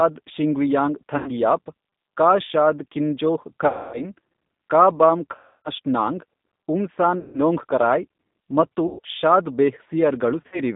ಶಾದ್ ಶಿಂಗ್ವಿಯಾಂಗ್ ಥಂಗಿಯಾಪ್, ಕಾ ಶಾದ್ ಕಿನ್ಜೋಹ್ ಕಾ ಬಾಮ್ ಶ್ನಾಂಗ್, ಉಮ್ಸಾನ್ ನೋಂಗ್ಖರಾಯ್, ಮತ್ತು ಶಾದ್ ಬೇಹ್ ಸಿಯರ್ಗಳು ಸೇರಿವೆ.